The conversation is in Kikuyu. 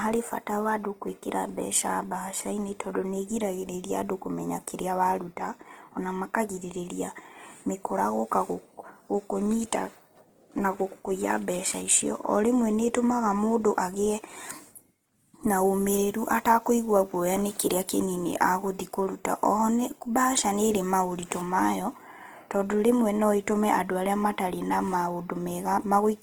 harĩ bata wa andũ gwĩkĩra mbeca bahaca-inĩ tondũ nĩĩgiragĩrĩria andũ kumenya kĩrĩa waruta, na makagirĩrĩria mĩkora gũka gũkũnyita na gũkũiya mbeca icio. Orĩmwe nĩitũmaga mũndũ agĩe na ũmĩriru atakũigwa guoya nĩ kĩrĩa kinini egũthiĩ kũruta. Oho no bahaca nĩirĩ maũritu mayo tondũ rĩmwe no ĩtũme andũ arĩa amatarĩ na maũndũ mega